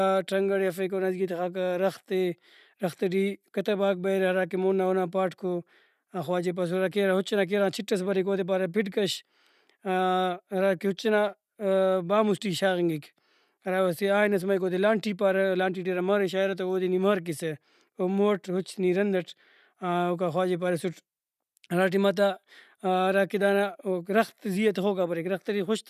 ٹرنگڑ ئے ہرفیکہ اونا زیہا تخاکہ رخت ئے رخت ٹی قتباک بریرہ ہراکہ مون نا اونا پاٹ کو خواجہ ئے پاس ہراکہ ہرا اُچ ئنا کیرہ غان چِٹ ئس بریک اودے پادہ پھڈ کش ہراکہ اُچ ئنا بامُس ٹی شاغنگک ہرا اسہ آہن ئس مریک اودے لانٹی پارہ لانٹی ٹی ہرا مہر شاغرہ تہ اودے نی مہر کیسہ او مہٹ اُچ نی رندٹ اوکا خواجہ ئے پاریسُٹ ہراٹائماتا ہراکہ دا ننا رخت زیہا تخوکا بریک رخت ٹی خُشتہ